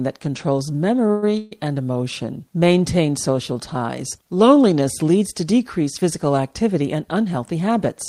that controls memory and emotion. Maintain social ties. Loneliness leads to decreased physical activity and unhealthy habits.